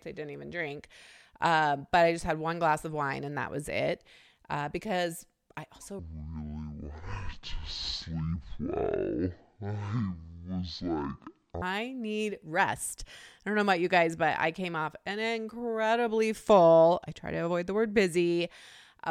I didn't even drink, uh, but I just had one glass of wine and that was it. Uh, because I also really wanted to sleep well. I was like, I need rest. I don't know about you guys, but I came off an incredibly full, I try to avoid the word busy, uh,